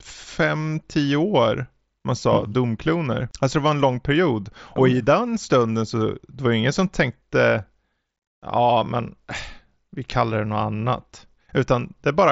5-10 år man sa mm. domkloner. Alltså det var en lång period. Och mm. i den stunden så det var det ingen som tänkte, ja men vi kallar det något annat. Utan det bara